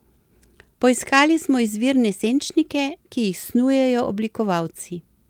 Poiskali smo izvirne senčnike, ki jih snujejo oblikovalci.